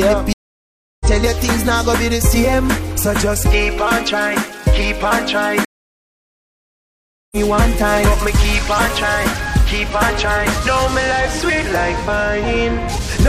the pain, tell you things not gonna be the same. So just keep on trying, keep on trying. me one time, but me keep on trying keep on trying. Know my life sweet like mine.